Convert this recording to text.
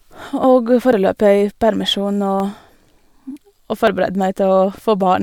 Og foreløpig jeg er i permisjon og og forbereder meg til å få barn.